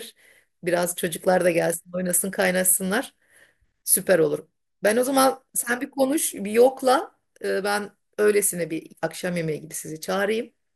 Biraz çocuklar da gelsin, oynasın, kaynaşsınlar. Süper olur. Ben o zaman sen bir konuş, bir yokla. E, ben öylesine bir akşam yemeği gibi sizi çağırayım.